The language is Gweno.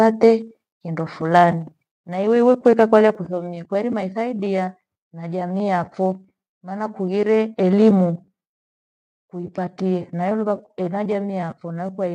nipate findo fulani. Na iwi- wi kuweka kole kuthomie kwairima ithaidia na jamii yapho. Maana kughire elimu uipatie nairuga ena jamii yapho na